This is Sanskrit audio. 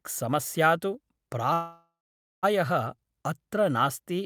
समस्या तु प्रायः अत्र नास्ति